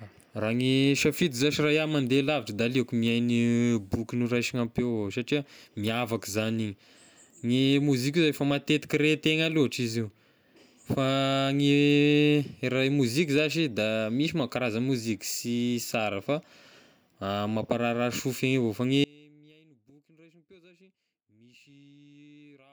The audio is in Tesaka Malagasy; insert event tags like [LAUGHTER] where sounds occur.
[NOISE] Raha gne safidy zashy raha iahy mandeha lavitra da aleoko mihaigno boky noraisigna am-peo avao satria miavaka zagny igny, gne mozika zay efa matetiky rehy tegna loatra izy io fa ny raha gne mozika zashy da misy manko karaza moziky sy sara fa [HESITATION] mampararirary sofigna avao, fa ny raha